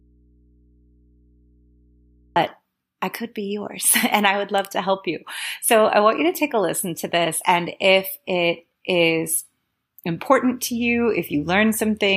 but I could be yours and I would love to help you. So I want you to take a listen to this. And if it is important to you, if you learn some